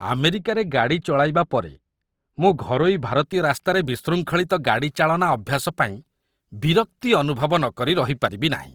ଆମେରିକାରେ ଗାଡ଼ି ଚଳାଇବା ପରେ, ମୁଁ ଘରୋଇ ଭାରତୀୟ ରାସ୍ତାରେ ବିଶୃଙ୍ଖଳିତ ଗାଡ଼ି ଚାଳନା ଅଭ୍ୟାସ ପାଇଁ ବିରକ୍ତି ଅନୁଭବ ନକରି ରହିପାରିବି ନାହିଁ।